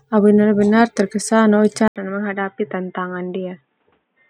Au benar-benar terkesan no o cara menghadapi tantangan ndia.